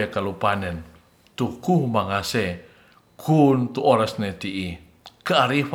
kalu panen tuku mangase kun tu ores ne ti'i kearifan